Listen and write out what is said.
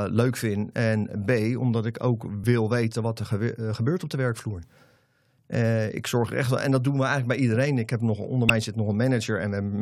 leuk vind. En B, omdat ik ook wil weten wat er eh, gebeurt op de werkvloer. ik zorg echt wel, en dat doen we eigenlijk bij iedereen. Ik heb nog onder mij zit nog een manager en we hebben